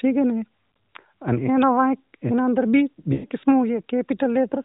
اینا لیوا، انے اندر قسماں ری اہے، کیپیٹل لیٹر